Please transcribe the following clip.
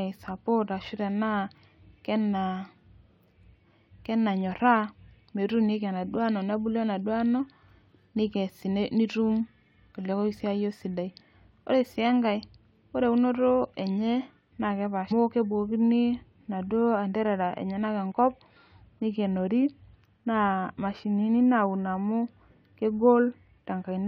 support tenaa kenainyoraa metuunieki enaduoo ano. nebulu enaduoo ano. nitum, olekosiayio sidai. ore sii enkae .ore eunoto enye naa ekepaashari. amu kebukokini inaduoo anterara lenyenak enkop. nikenori naa mashini I naun amu kegol tenkaina